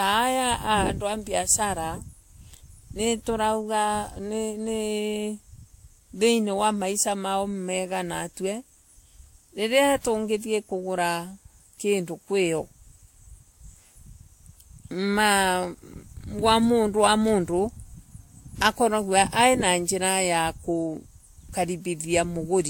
aya undu a mbiasara niturauga ni Ni Thiini wa maisha mao mega natue. rino tungithii kugura kindu kwio. wamundu wamundu akoragwe ai na njira ya kukaririthia muguri